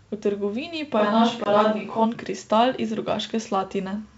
V trgovini pa je naš paradni konj kristal iz Rogaške Slatine.